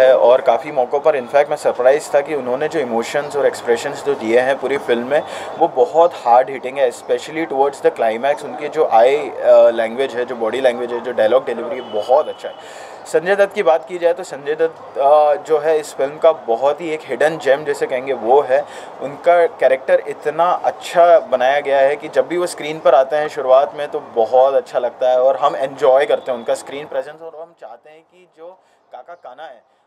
है और काफ़ी मौक़ों पर इनफैक्ट मैं सरप्राइज था कि उन्होंने जो इमोशंस और एक्सप्रेशंस जो दिए हैं पूरी फिल्म में वो बहुत हार्ड हिटिंग है स्पेशली टुवर्ड्स द क्लाइमैक्स उनकी जो आई लैंग्वेज है जो बॉडी लैंग्वेज है जो डायलॉग डिलीवरी बहुत अच्छा है संजय दत्त की बात की जाए तो संजय दत्त जो है इस फिल्म का बहुत ही एक हिडन जेम जैसे कहेंगे वो है उनका कैरेक्टर इतना अच्छा बनाया गया है कि जब भी वो स्क्रीन पर आते हैं शुरुआत में तो बहुत अच्छा लगता है और हम एंजॉय करते हैं उनका स्क्रीन प्रेजेंस और हम चाहते हैं कि जो काका काना है